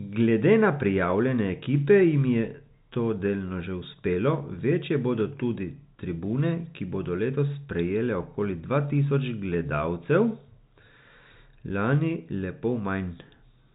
Glede na prijavljene ekipe jim je to delno že uspelo, večje bodo tudi tribune, ki bodo letos sprejele okoli dva tisoč gledalcev, lani le pol manj.